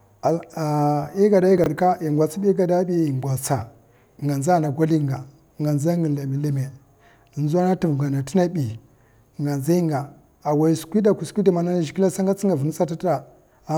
a igeda a gwadka ingwatsa igudabi ingwatsa nga nza na golinga nga nza lemlema nzwanatin ingana tingabi nga nzainga awai skwi tadakwa skwi indi man zhikle sanga tsaga vina sasata